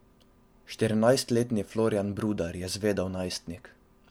Štirinajstletni Florjan Brudar je zvedav najstnik.